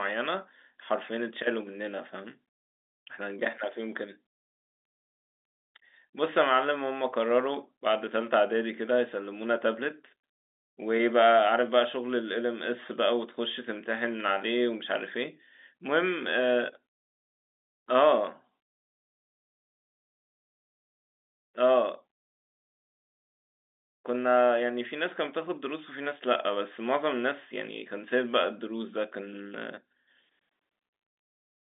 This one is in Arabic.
معينة حرفيا اتشالوا مننا فاهم احنا نجحنا فيهم كده بص يا معلم هم قرروا بعد تالتة اعدادي كده يسلمونا تابلت وايه بقى عارف بقى شغل ال LMS بقى وتخش تمتحن من عليه ومش عارف ايه المهم اه اه آه، كنا يعني في ناس كانت بتاخد دروس وفي ناس لأ بس معظم الناس يعني كان سايب بقى الدروس ده كان